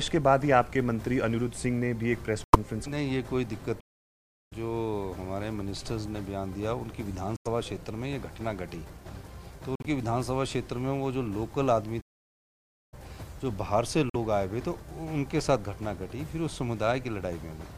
के बाद ही आपके मंत्री अनिरुद्ध सिंह ने भी एक प्रेस कॉन्फ्रेंस नहीं ये कोई दिक्कत जो हमारे मिनिस्टर्स ने बयान दिया उनकी विधानसभा क्षेत्र में ये घटना घटी तो उनकी विधानसभा क्षेत्र में वो जो लोकल आदमी जो बाहर से लोग आए हुए तो उनके साथ घटना घटी फिर उस समुदाय की लड़ाई में हुई